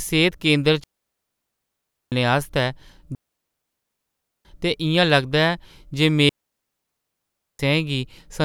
सेह्‌त केंदरै च मिलने आस्तै आं ते इ'यां लगदा ऐ जे मेरी समस्याएं गी